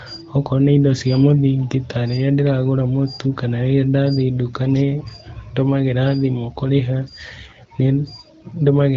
okorwo nĩ indo cia mũthingi ta rĩrĩa ndĩragũra mũtu, kana rĩrĩa ndathiĩ duka nĩ ndũmagĩra thimũ kũrĩha nĩ ndũmagĩra